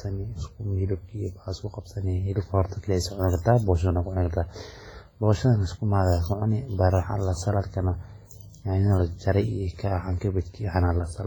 qabsani sukuma, hilibka horta kaligiis waa cuni kartaa booshada na waa ku qabsani kartaa, boshadana sukumaga kucuni, saladkana